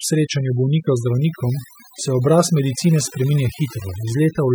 srečanju bolnika z zdravnikom, se obraz medicine spreminja hitro, iz leta v